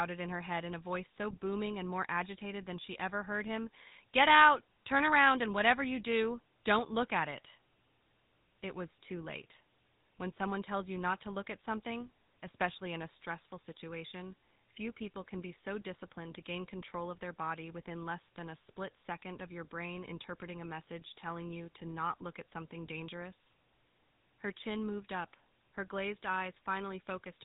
in her head in a voice so booming and more agitated than she ever heard him. Get out, turn around, and whatever you do, don't look at it. It was too late. When someone tells you not to look at something, especially in a stressful situation, few people can be so disciplined to gain control of their body within less than a split second of your brain interpreting a message telling you to not look at something dangerous. Her chin moved up, her glazed eyes finally focused